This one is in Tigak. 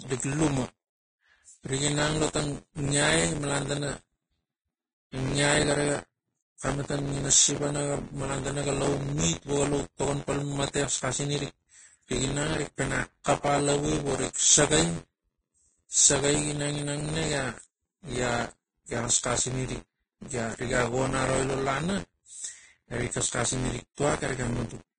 rik luma rik inang lo tang ngiai malan tana galau met voga lau togon pal mata xasxasani riginang erik pana xapalavui vo rik sagai sagai ginang ginang gia- gia- gia xasxasina rikgia ri gia gonaroi tang lana egi xasxasina rik tuak eriga matuk